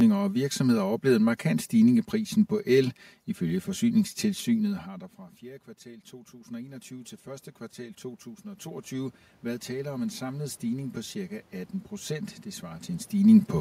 og virksomheder oplevet en markant stigning i prisen på el. Ifølge Forsyningstilsynet har der fra 4. kvartal 2021 til 1. kvartal 2022 været tale om en samlet stigning på ca. 18 procent. Det svarer til en stigning på